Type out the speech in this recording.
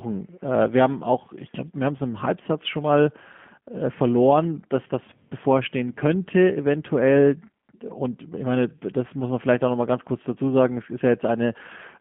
suchen. Äh, wir haben auch, ich glaube, wir haben es im Halbsatz schon mal äh, verloren, dass das bevorstehen könnte, eventuell und ich meine, das muss man vielleicht auch nochmal ganz kurz dazu sagen, es ist ja jetzt eine